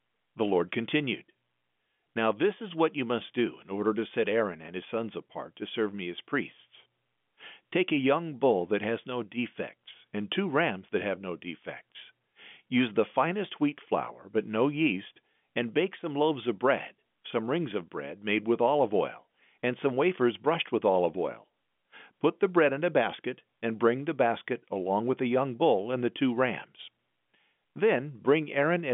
The Lord continued, Now this is what you must do in order to set Aaron and his sons apart to serve me as priests. Take a young bull that has no defects, and two rams that have no defects. Use the finest wheat flour, but no yeast, and bake some loaves of bread, some rings of bread made with olive oil, and some wafers brushed with olive oil. Put the bread in a basket, and bring the basket along with the young bull and the two rams. Then bring Aaron and